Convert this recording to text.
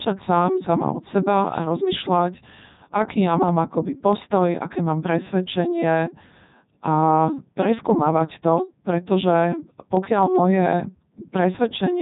sám, sama od seba a rozmýšľať, aký ja mám akoby postoj, aké mám presvedčenie a preskúmavať to, pretože pokiaľ moje presvedčenie